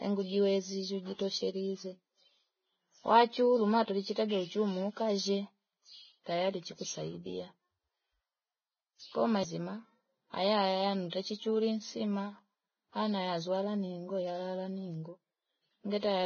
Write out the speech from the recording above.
engujiwezi jizuzi toshelezi wachulu machu tili chitega uchumu ukanshee tayari chikusaidia kwahiyo mazima haya haya nitachichuli nsima anayazuela ningoya ala ala ningo ngitayalu